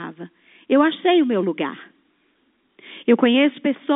Eu achei o meu lugar. Eu conheço